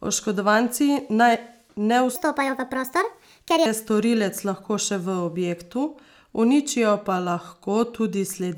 Oškodovanci naj ne vstopajo v prostor, ker je storilec lahko še v objektu, uničijo pa lahko tudi sledi,